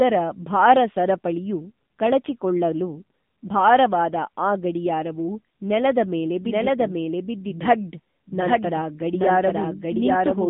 ಅದರ ಭಾರ-ಸರಪಳಿಯು ಕಳಚಿಕ್ಕೊಳ್ಳಲು, ಭಾರವಾದ ಆ ಗಡಿಯಾರವು ನೆಲದ ಮೇಲೆ ಬಿದ್ದಿತು, ದಢ್! ನಂತರ ಗಡಿಯಾರವೂ ನಿಂತು